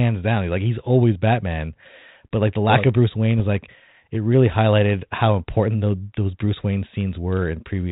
hands down. He's like he's always Batman, but like the lack well, of Bruce Wayne is like it really highlighted how important the, those Bruce Wayne scenes were in previous